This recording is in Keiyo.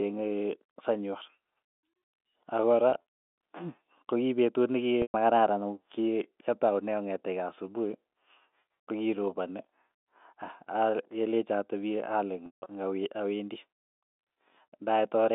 achenge sanyor, akoora ko ki petut niki makararan ki kataune kong'ete asupuhi, kokiroponi, ak kelecho atepi ale nga- ng'awe- awendi, mait oret